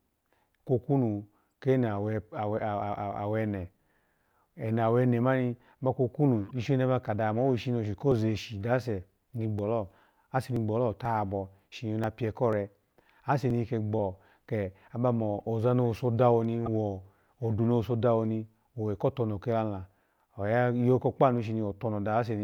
kwokwunu keno a- a- awene, eno awene mani aba kadaha kamo oshun ko zeshi ase ni gboloni tahabo shini napye ko re aseni ke gboni abamo azani owuso dawoni odu ni wosu dawoni wowu kotono kela hila oya yoko kpanu shini atono kpanu dawase